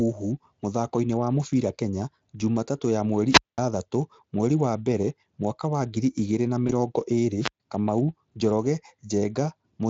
Mũhuhu, mũthakoini wa mũbĩra Kenya, Jumatatũ ya mweri ithathatũ, mweri wa mbere, mwaka wa ngiri igĩrĩ na mĩrongo ĩrĩ :Kamau, Njoroge, Njenga,